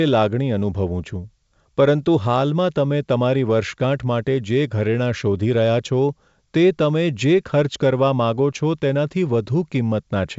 લાગણી અનુભવું છું, પરંતુ હાલમાં તમે તમારી વર્ષગાંઠ માટે જે ઘરેણાં શોધી રહ્યા છો, તે તમે જે ખર્ચ કરવા માંગો છો, તેનાથી વધુ કિંમતનાં